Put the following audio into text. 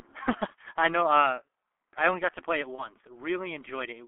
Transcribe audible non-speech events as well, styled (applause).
(laughs) I, know. Uh, I only got to play it once. Really enjoyed it. It